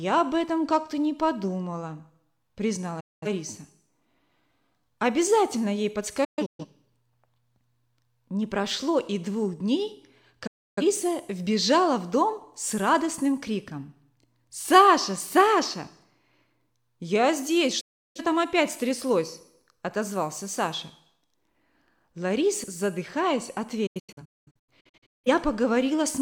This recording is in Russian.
я об этом как-то не подумала, призналась Лариса. Обязательно ей подскажу. Не прошло и двух дней, как Лариса вбежала в дом с радостным криком. «Саша! Саша!» «Я здесь! Что там опять стряслось?» – отозвался Саша. Лариса, задыхаясь, ответила. «Я поговорила с